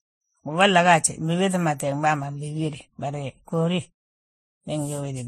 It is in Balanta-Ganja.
Bogolla gaaj bibiiŧa ateengim bàa ma biwidi, bari goori, bee gge widi